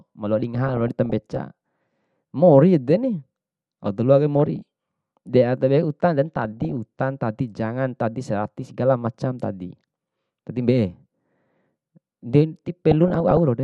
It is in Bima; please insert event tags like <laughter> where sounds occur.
maloa dingaha maloa di uta mbeca, mori edeni au daloa kai mori. De a tabeku utande, tadi utan, tadi janga, tadi serati, segala macam tadi <unintelligible> den tiperluna au au rauke,